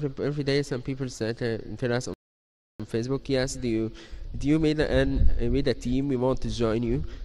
every day, some people said uh, tell us on Facebook, yes, do you do you made a uh, made a team? We want to join you